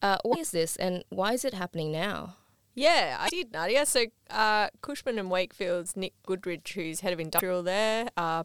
Uh, why is this and why is it happening now? Yeah, I did, Nadia. So uh, Cushman and Wakefield's Nick Goodridge, who's head of industrial there, uh,